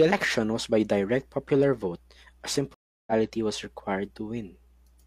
election was by direct popular vote; a simple plurality was required to win.